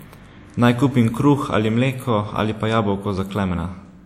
Naj kupim kruh ali mleko ali pa jabolko za Klemena?